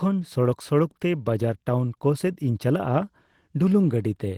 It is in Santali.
ᱡᱚᱠᱷᱚᱱ ᱥᱚᱲᱚᱠ ᱥᱚᱲᱚᱠᱛᱮ ᱵᱟᱡᱟᱨ ᱴᱟᱣᱩᱱ ᱠᱚᱥᱮᱫ ᱤᱧ ᱪᱟᱞᱟᱜᱼᱟ ᱰᱩᱞᱩᱝ ᱜᱟᱹᱰᱤᱛᱮ